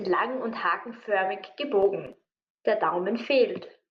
lang und hakenförmig gebogen, der Daumen fehlt.